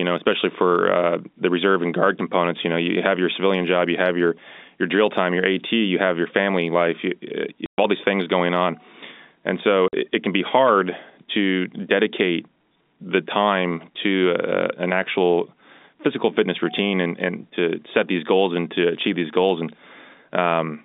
know, especially for uh, the reserve and guard components. You know, you have your civilian job, you have your your drill time, your AT, you have your family life, you, uh, you all these things going on, and so it, it can be hard to dedicate the time to uh, an actual physical fitness routine and, and to set these goals and to achieve these goals and um,